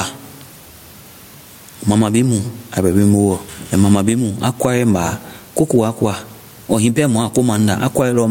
Mama bhii mu a bɛ nu ŋ bowɔ. Mama bi mu a koae ŋ ba ko ko a koa ɔɔ hiŋi pɛ mɔ a ko ma nda, aa koae lɔ